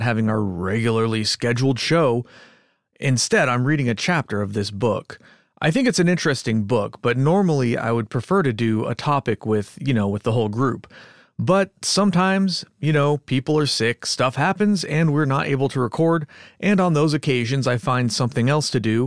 having our regularly scheduled show. Instead, I'm reading a chapter of this book. I think it's an interesting book, but normally I would prefer to do a topic with, you know, with the whole group. But sometimes, you know, people are sick, stuff happens, and we're not able to record, and on those occasions I find something else to do,